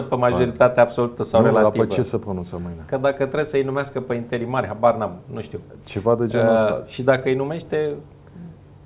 pe majoritate absolută sau nu, relativă. Dar pe ce se pronunță mâine? Că dacă trebuie să-i numească pe interimari, habar n-am, nu știu. Ceva de genul uh, ăsta. Uh, și dacă îi numește,